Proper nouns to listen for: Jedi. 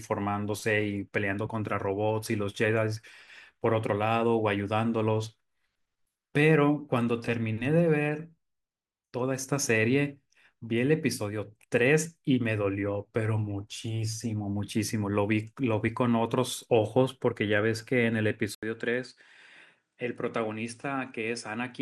formándose y peleando contra robots y los Jedi por otro lado o ayudándolos. Pero cuando terminé de ver toda esta serie, vi el episodio 3 y me dolió, pero muchísimo, muchísimo. Lo vi, lo vi con otros ojos porque ya ves que en el episodio 3 el protagonista, que es